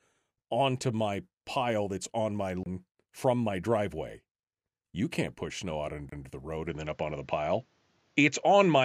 onto my pile that's on my lawn from my driveway. You can't push snow out into the road and then up onto the pile. It's on my